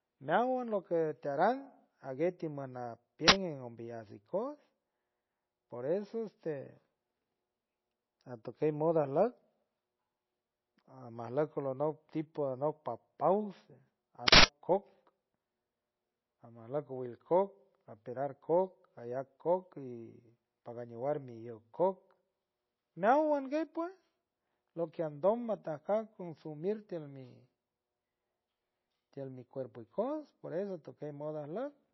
meawuan a loke tiarat aguiet ti mona pien en umbeyas ikots por eso este atokel moda lok amalok alonok tipo de papause alonok welcoco apelar coc rayar coc y aparagueyay coc meawandeu pue loke andak toc consumir telmi, tielmi cuerpu cos por eso tokel moda lok